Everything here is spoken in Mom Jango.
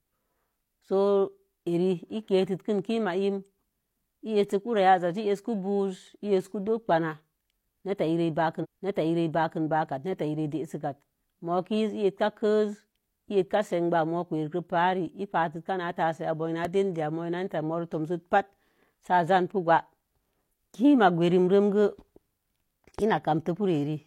so eri i kesəkən kima in, ura yaazaz, i esku buz, i esƙu dot bwana, netta iro i bakən baakat netta iro i desək at, mo kiz i etka kəz, i etƙa senbwa a mook wer ro paari, i fatitka na tassai ya moi na dendi a moi, netta moro tomsot pat se a janpu gwa, kimma gweri romgo, ina kamto pu ri eri,